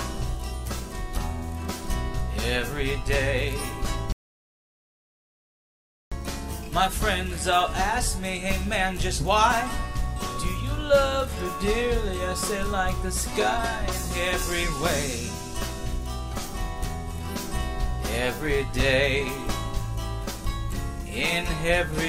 Every day. My friends all ask me, hey man, just why do you love her dearly? I say, like the sky in every way. Every day in every